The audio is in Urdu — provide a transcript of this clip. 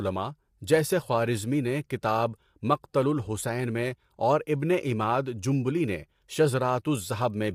علماء جیسے خوارزمی نے کتاب مَقْتَلُ الحُسَین میں اور ابنِ عِمَاد جنبلی نے شذراتُ الذَّھَب میں